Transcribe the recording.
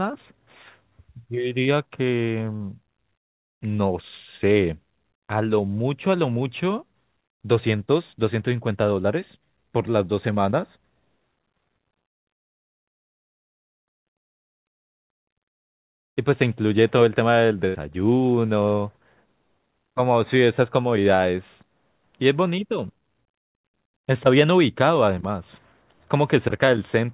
yo diría que, mm, no sé, a lo mucho, a lo mucho, doscientos doscientos cincuenta dólares por las dos semanas. Y pues te incluye todo el tema del desayuno. Como si esas comodidades. Y es bonito. Está bien ubicado además. Es como que cerca del centro